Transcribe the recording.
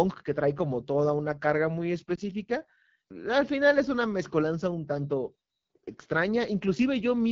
punk que trae como toda una carga muy específica, al final es una mezcolanza un tanto extraña. Inclusive yo